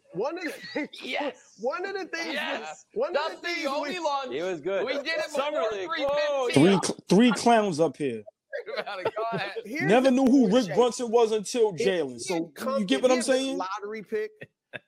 One of the yes, one of the things. Yes, one That's of the, the things only we, lunch. It was good. We did it Summer League. Three, three clowns up here. Never knew who Rick Brunson was until Jalen. So come, you get what I'm saying? Lottery pick